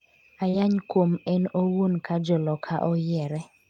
ayany kuom en owuon’ ka Joloka oyiere